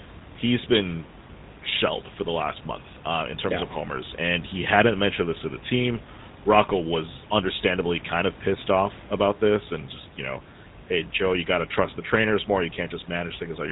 he's been shelled for the last month uh, in terms yeah. of homers and he hadn't mentioned this to the team rocco was understandably kind of pissed off about this and just you know hey joe you got to trust the trainers more you can't just manage things on